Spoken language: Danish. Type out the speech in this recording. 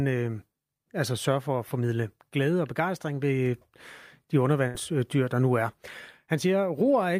øh, altså sørger for at formidle glæde og begejstring ved øh, de undervandsdyr, der nu er. Han siger, roer er ikke